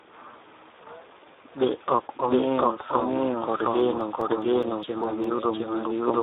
Be ok ong�eyo somo kod geno kuom weche mag yudo mwandu kuom